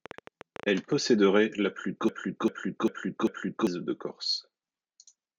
Elle posséderait la plus grande de Corse.